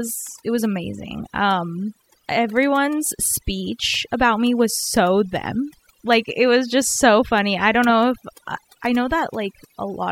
was it was amazing. Um everyone's speech about me was so them. Like it was just so funny. I don't know if I, I know that like a lot